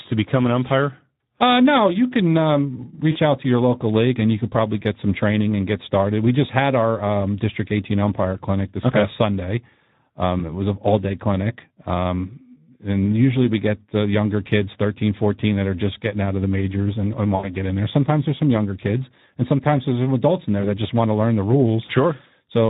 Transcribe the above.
to become an umpire? Uh, no, you can um, reach out to your local league and you could probably get some training and get started. We just had our um, District 18 umpire clinic this okay. past Sunday. Um, it was an all day clinic. Um, and usually we get uh, younger kids 13 14 that are just getting out of the majors and, and want get in there sometimes there's some younger kids and sometimes there's some adults in there that just want to learn the rules sure so